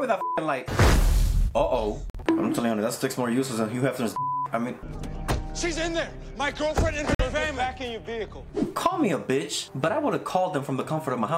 that light. Uh-oh. I'm telling you, that stick's more useless than Hugh Hefner's I mean... She's in there! My girlfriend and her family! Back in your vehicle. Call me a bitch, but I would have called them from the comfort of my